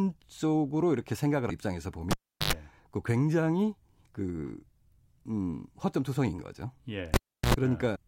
쪽으로 이렇게 생각을 입장에서 보면 예. 그 굉장히 그 음, 허점투성인 거죠. 예. 네. 그러니까